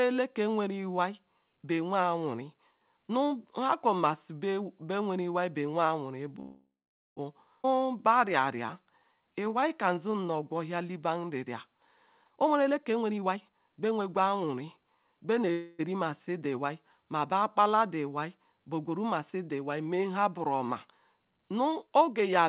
eleke weru iwai bea wea wuri nhakwonume be weru iwai kam zinogwo hieli ba nriaria oweru elele wagwu iwai bewagwa awari bemremasi iheal bakpala iwai bqwerumasi iwai menha burome oji